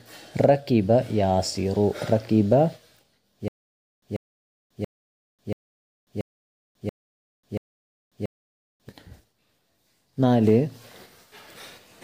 റക്കിബ യാസിറു റക്കിബ നാല്